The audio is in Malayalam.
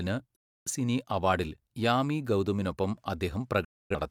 സിനി അവാർഡിൽ യാമി ഗൗതമിനൊപ്പം അദ്ദേഹം പ്രകടനം നടത്തി.